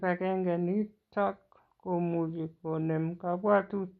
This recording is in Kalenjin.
kibagenge nitok komuchi konem kabwatut